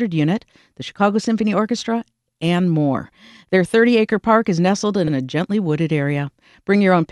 Unit, the Chicago Symphony Orchestra, and more. Their 30 acre park is nestled in a gently wooded area. Bring your own